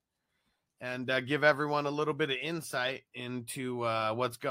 and uh, give everyone a little bit of insight into uh, what's